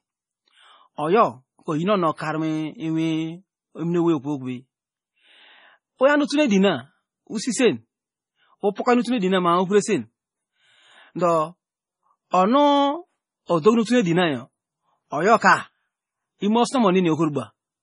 oyo ko oyinon okar inai omin owey okeyokuey oyan utunedina usisen upokoynu utunedi ma- a muresen ndo onu- u odogion utunenayo oyoka imo osi nomnneni ohorba